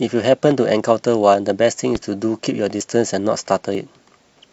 if you happen to encounter one the best thing to do is to keep your distance and not startle it